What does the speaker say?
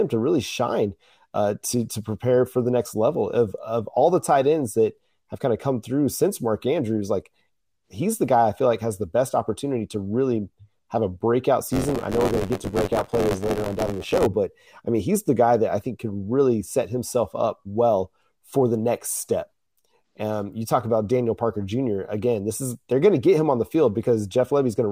to really shine. Uh, to to prepare for the next level of of all the tight ends that have kind of come through since Mark Andrews, like he's the guy I feel like has the best opportunity to really have a breakout season. I know we're going to get to breakout players later on down the show, but I mean, he's the guy that I think could really set himself up well for the next step. Um, you talk about Daniel Parker Jr. Again, this is they're going to get him on the field because Jeff Lebby's going to